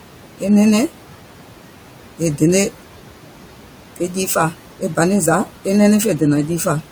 e nɛɛnɛŋ è dene ke jiifȧa, e bȧ niŋ e nɛɛnɛŋ fè dènàŋ jiifȧa.